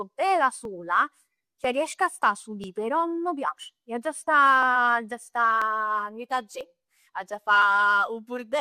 bene da sola, ceh riesco a sta sul ij, però nun m' piac. Ij aggia sta, aggia sta, miezz 'a gent. Aggia fa 'o burdell